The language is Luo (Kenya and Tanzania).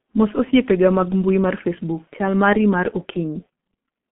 mos osiepega mag mbui mar facebook chal mari mar okinyi